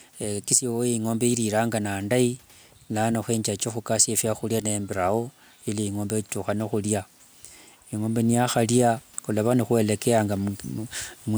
yakikishie we ingombe iriranga nandai lano henjache khukatsia fyokhuria nembira ao ili ingombe itukhane khuria, ingombe niyakhamala khuria, ingombe niyakharia khukhava nikhwekekeyanga